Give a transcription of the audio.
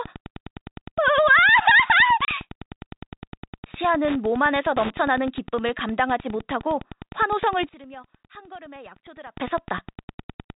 시아는 몸 안에서 넘쳐나는 기쁨을 감당하지 못하고 환호성을 지르며 한걸음의 약초들 앞에 섰다.